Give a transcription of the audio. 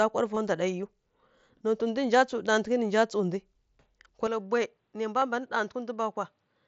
ndwa kwarǝ va ká ndwa ɗa ˈiyiˈiyiw. Nontǝ ndu nǝ nja tsǝw ɗantǝghǝ nǝ nja tsǝw dǝ́. Nkwala bwayi nai mbwa dan tsǝw ɗantǝghǝ ba kwa.